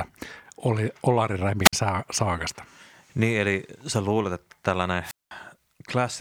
Rebin saakasta. Niin, eli sä luulet, että tällainen Classic